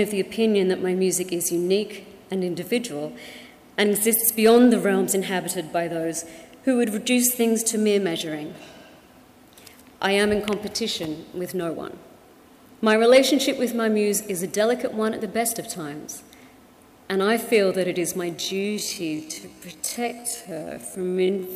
of the opinion that my music is unique and individual, and exists beyond the realms inhabited by those who would reduce things to mere measuring. I am in competition with no one. My relationship with my muse is a delicate one at the best of times, and I feel that it is my duty to protect her from